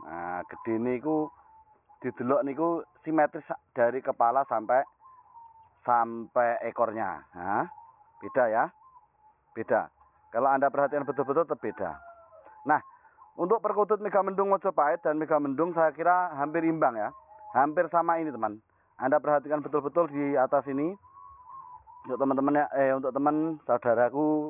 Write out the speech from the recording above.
Nah, gede niku didelok niku simetris dari kepala sampai sampai ekornya. Nah, beda ya. Beda. Kalau Anda perhatian betul-betul terbeda. Nah, untuk perkutut Mega mendung Mojopahit dan Mega Mendung, saya kira hampir imbang ya. Hampir sama ini, teman. Anda perhatikan betul-betul di atas ini. Untuk teman-teman ya, eh untuk teman saudaraku,